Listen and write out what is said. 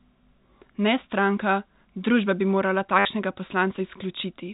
Ne stranka, družba bi morala takšnega poslanca izključiti!